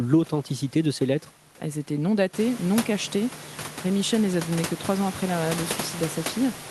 l'authenticité de ces lettres Elles étaient non datées, non cachetées. Rémi Chen les a données que trois ans après le suicide à sa fille,